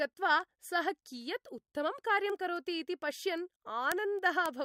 गत्वा सः कियत् उत्तमं कार्यं करोति इति पश्यन् आनन्दः अभवत्।